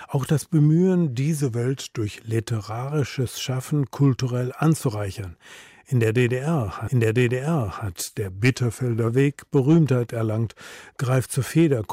Auch das Bemühen, diese Welt durch literarisches Schaffen kulturell anzureichern, in der DDR hat der Bitterfelder Weg Berühmtheit erlangt. Greift zur Federkumpel